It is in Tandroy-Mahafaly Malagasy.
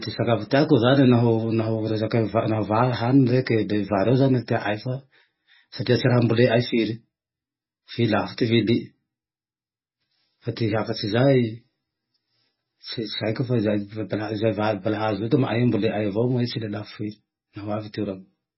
ty sakafo tiako zane naho resaky va naho va- hanireky, vary eo zane ro teaay fa satria tsy amboleaay firy, fe lafo ty viliy, fa ty hafa tsy zay tsy haiko fa bala-vary-balahazo io ty amay amboleaay avao tsy le lafo firy naho avy ty oragne